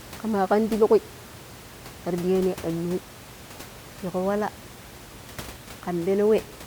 kama kan tilikui kar diyani an lung yiiko wala kan peno we